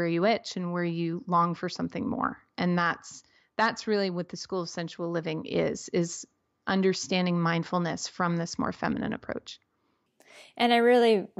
where you itch and where you long for something more. And that's that's really what the school of sensual living is is understanding mindfulness from this more feminine approach. And I really